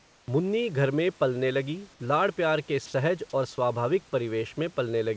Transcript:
मुन्नी घर में पलने लगी, लाड प्यार के सहज, और स्वाभाविक परिवेश में पलने